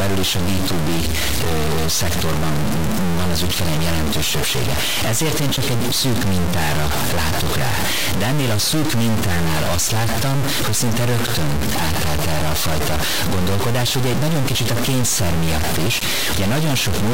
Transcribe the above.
belül is a B2B szektorban van az ügyfeleim jelentős többsége. Ezért én csak egy szűk mintára látok rá. De ennél a szűk mintánál azt láttam, hogy szinte rögtön átállt erre a fajta gondolkodás, ugye egy nagyon kicsit a kényszer miatt is. Ugye nagyon sok